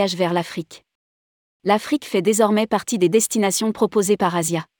vers l'Afrique. L'Afrique fait désormais partie des destinations proposées par Asia.